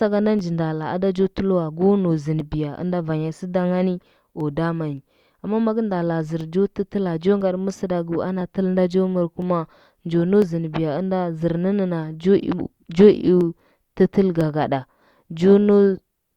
sakanda nja nda la ada jo tɚlɚ wa, go nau zɚndɚbiya ɚnda vanya sɚda ngani o damanyi amma maga nda la zɚr jo tɚtɚla jo ngadɚ mɚsɚdagu ana tɚtɚl ndo io mɚr kuma njo nau zɚndɚbiya jo eo jo eo tɚtɚl gagaɗa- jo nau-